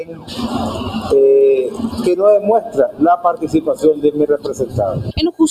eh, que no demuestra la participación de mi representado. En los